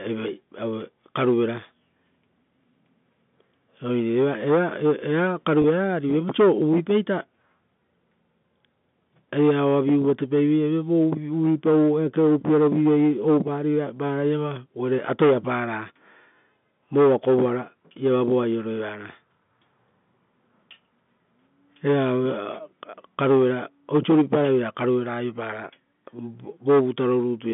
eva karuvera. Oire eva karuvera ari, viapau oisio uvuipai ra o eake upiarovivai oupari vova kovoara iava vo aioro evara. Oaiava oisio ruipaparaveira ra karuvera aiopara vo vutaro rutuia